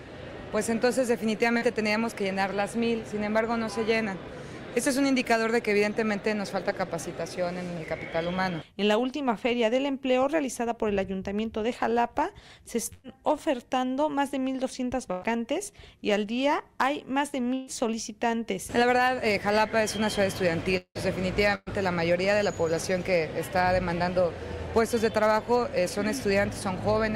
pues entonces definitivamente teníamos que llenar las mil, sin embargo no se llenan. Este es un indicador de que evidentemente nos falta capacitación en el capital humano. En la última feria del empleo realizada por el Ayuntamiento de Jalapa, se están ofertando más de 1.200 vacantes y al día hay más de 1.000 solicitantes. La verdad, eh, Jalapa es una ciudad estudiantil, entonces definitivamente la mayoría de la población que está demandando puestos de trabajo eh, son estudiantes, son jóvenes.